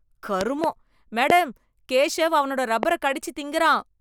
கருமம்! மேடம், கேசவ் அவனோட ரப்பர கடிச்சு திங்கறான்.